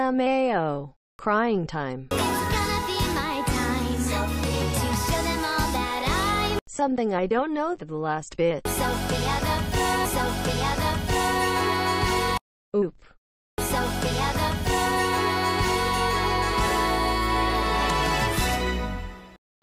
LMAO. Crying time. something I don't know the last bit. Sofia the Fur, Sofia the Fur. Oop. Sofia the Fur.